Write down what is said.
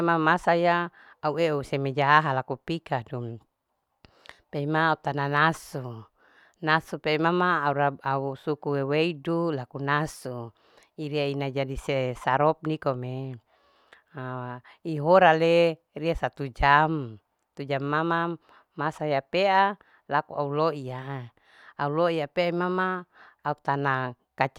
mamasa ya au eu semejahaha laku pikadu pea ma au tana nasu. nasu pea imama au rabu. au suku weweidu laku nasu iri ine jadi saropu kume ihora le rie satu jam. satu jam mama masa ya pea lako au loiya. au loiya pea imama au tana kacang